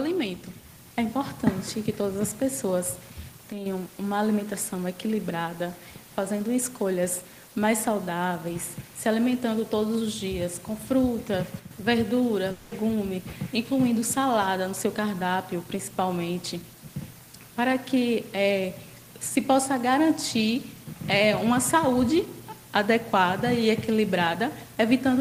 alimento. É importante que todas as pessoas tenham uma alimentação equilibrada, fazendo escolhas mais saudáveis, se alimentando todos os dias com fruta, verdura, legume, incluindo salada no seu cardápio, principalmente, para que é, se possa garantir é, uma saúde adequada e equilibrada, evitando